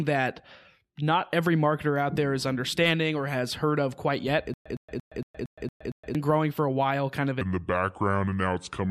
that not every marketer out there is understanding or has heard of quite yet. It's been growing for a while kind of in the background and now it's coming